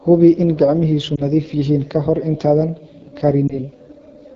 Hubi in gacmihiisu nadiif yihiin ka hor intaadan karinin.